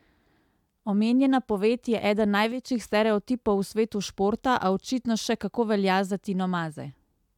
Omenjena poved je eden največjih stereotipov v svetu športa, a očitno še kako velja za Tino Maze.